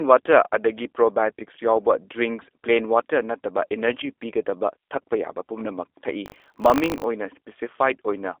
Water ꯑꯗꯒꯤ probiotics ꯌꯥꯎꯕ drinks plain water ꯅꯠꯇꯕ ꯑꯦꯅꯔꯖꯤ ꯄꯤꯒꯗꯕ ꯊꯛꯄ ꯌꯥꯕ ꯄꯨꯝꯅꯃꯛ ꯊꯛꯏ꯫ ꯃꯃꯤꯡ ꯑꯣꯏꯅ ꯁ꯭ꯄꯦꯁꯤꯐꯥꯏꯗ ꯑꯣꯏꯅ